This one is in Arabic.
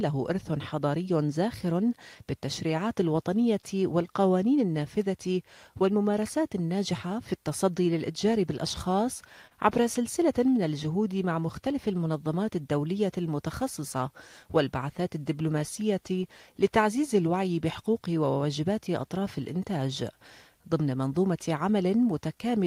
له إرث حضاري زاخر بالتشريعات الوطنية والقوانين النافذة والممارسات الناجحة في التصدي للإتجار بالأشخاص عبر سلسلة من الجهود مع مختلف المنظمات الدولية المتخصصة والبعث البعثات الدبلوماسية لتعزيز الوعي بحقوق وواجبات أطراف الإنتاج ضمن منظومة عمل متكاملة